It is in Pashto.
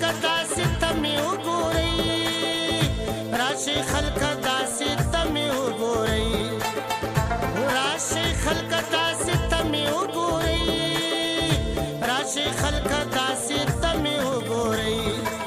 راشي خلک داسې تمې وګورئ راشي خلک داسې تمې وګورئ راشي خلک داسې تمې وګورئ